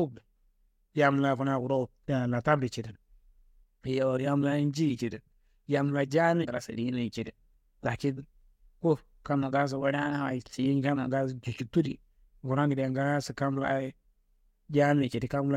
yam laa kuna nguron«hesitation» laptambe cede. Yowo yam laayi inji ye cede, yam laayi jaamiye ngla saliyeina ye cede, lakin ku kam ngaaso woleana wayi ciyi yamma ngaaso cucutu di, ngurongede ngaaso kam laa- ye jammiye cedi, kam la-